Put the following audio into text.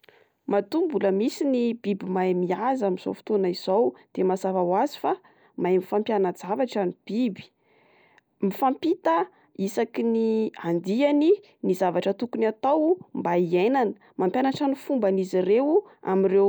Matoa mbola misy ny biby mahay mihaza amin'izao fotoana izao de mazava ho azy fa mahay mifampiana-javatra ny biby. Mifampita isaky ny andiany ny zavatra tokony atao mba hiainana. Mampianatra ny fomban'izy ireo amin'ireo